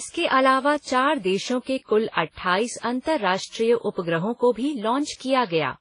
इसके अलावा चार देशों के कुल अट्ठाईस अंतर्राष्ट्रीय उपग्रहों को भी लांच किया गया।